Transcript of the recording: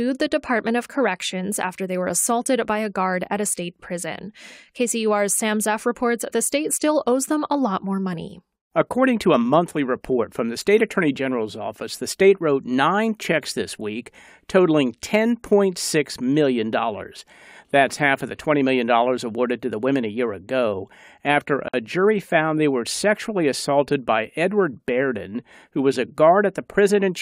the Department of Corrections after they were assaulted by a guard at a state prison. KCUR's Sam Zeff reports the state still owes them a lot more money. According to a monthly report from the state attorney general's office, the state wrote nine checks this week, totaling $10.6 million. That's half of the $20 million awarded to the women a year ago after a jury found they were sexually assaulted by Edward Bearden, who was a guard at the prison in